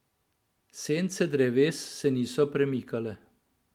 Sence dreves se niso premikale.